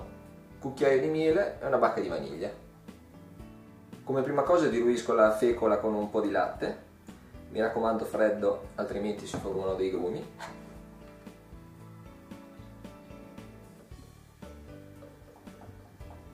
cucchiaio di miele e una bacca di vaniglia. Come prima cosa diluisco la fecola con un po' di latte, mi raccomando freddo altrimenti si formano dei grumi